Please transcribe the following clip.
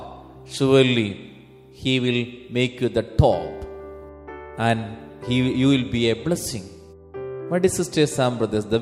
surely He will make you the top and he, you will be a blessing. My dear sisters and brothers, the